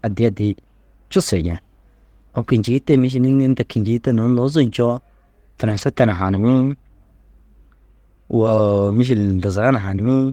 addii addii cusei jen. Au kîncii te mîšil înni inta kîncii te nuu nuuzu ncoo furãse te na haanimmi. Woo mîšil dazaga na haanimmi